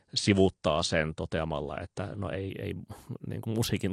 sivuuttaa sen toteamalla, että no ei, ei niin kuin musiikin